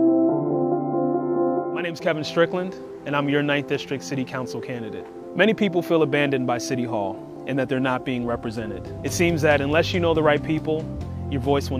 My name is Kevin Strickland, and I'm your 9th District City Council candidate. Many people feel abandoned by City Hall and that they're not being represented. It seems that unless you know the right people, your voice will